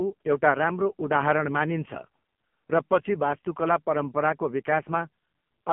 एउटा राम्रो उदाहरण मानिन्छ र पछि वास्तुकला परम्पराको विकासमा